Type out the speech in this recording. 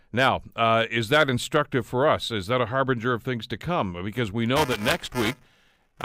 Now, uh, is that instructive for us? Is that a harbinger of things to come? Because we know that next week,